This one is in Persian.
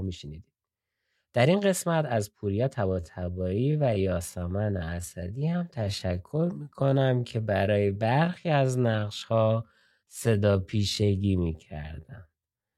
میشنیدید. در این قسمت از پوریا تباتبایی و یاسمن اسدی هم تشکر میکنم که برای برخی از نقش ها صدا پیشگی میکردم.